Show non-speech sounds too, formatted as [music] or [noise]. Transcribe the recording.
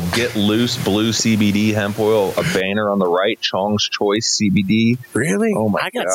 Get [laughs] Loose Blue CBD Hemp Oil, a banner on the right, Chong's Choice CBD. Really? Oh my I got